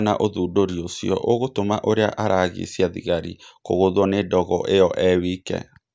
ũthũndũri ũcio ũgũtuma ũrĩa aragicia thigari kũgũthũo nĩ ndogo ĩyo e-wike.